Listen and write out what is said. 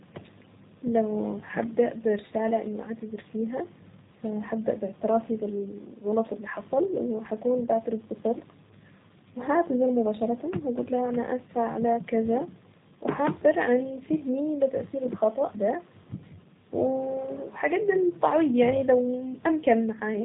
لو هبدأ برسالة اني اعتذر فيها فهبدأ باعترافي بالغلط اللي حصل وهكون بعترف بصدق وهعتذر مباشرة واقول لها انا اسفة على كذه وهعبر عن فهمي لتأثير الخطأ ده وهقدم تعويض يعني لو امكن معايا.